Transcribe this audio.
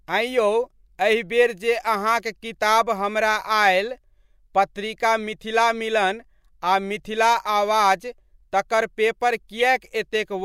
ऐं यौ एहिबेर जे अहाँक किताब हमरा आयल, पत्रिका मिथिला मिलन आ मिथिला आवाज़ तकर पेपर किएक एतेक